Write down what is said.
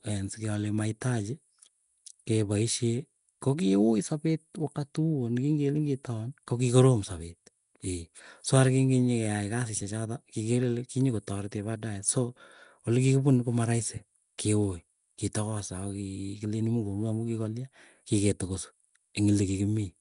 en sekeale maitaji kepoisyee kokiuy sapet, wakati uo nekingelen kiton kokikoromsapet ee. So arakinginyikeai kasisye choto ikere ile kinyokotorech baadae so olikikipunu komaraisi, kiui kitogoos. Ako ki kilieni mungu kongoi amuu kikoliia kiketokosu ing likikimii